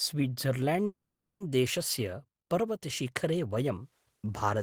Switzerland देशस्य पर्वतशिखरे वयं